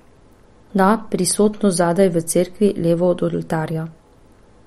Da, prisotnost, zadaj v cerkvi, levo od oltarja.